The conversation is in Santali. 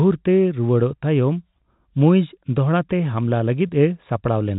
ᱛᱮ ᱨᱩᱣᱟᱹᱲᱚᱜ ᱛᱟᱭᱚᱢ, ᱢᱩᱭᱤᱡᱽ ᱫᱚᱦᱲᱟᱛᱮ ᱦᱟᱢᱞᱟ ᱞᱟᱹᱜᱤᱫᱼᱮ ᱥᱟᱯᱲᱟᱣ ᱞᱮᱱᱟ